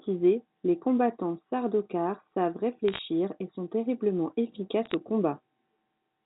fanatisés, les combattants Sardaukar savent réfléchir et sont terriblement efficaces au combat.